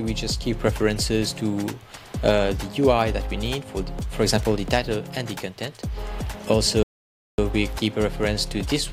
we just keep references to uh, the UI that we need for, the, for example, the title and the content. Also, we keep a reference to this